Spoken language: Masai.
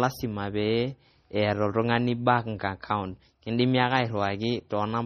lazima pee eeta oltung'ani bank account indimi ake airiwaki too namba